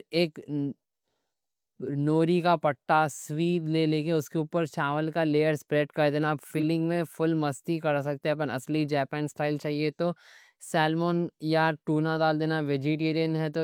ایک نوری کا پتّا لے کے اس کے اوپر چاول کا لیئر سپریڈ کر دینا، فیلنگ میں فُل مستی کر سکتے۔ اپن اگر اصلی جاپن سٹائل چاہیے تو سیلمون یا ٹونا ڈال دینا؛ ویجیٹیرین ہے تو